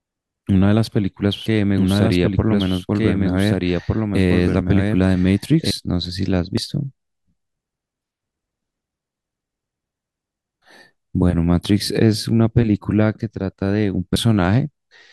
una de las películas que me gustaría por lo menos volverme a ver eh, es la película de Matrix. No sé si la has visto. Bueno, Matrix es una película que trata de un personaje